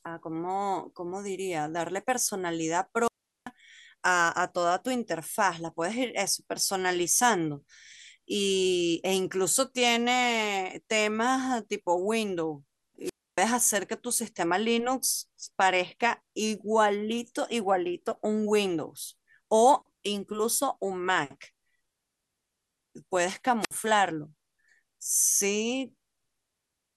a ¿cómo, cómo diría? Darle personalidad a, a toda tu interfaz, la puedes ir eso, personalizando. Y, e incluso tiene temas tipo Windows y puedes hacer que tu sistema Linux parezca igualito, igualito un Windows o incluso un Mac. Puedes camuflarlo. Sí,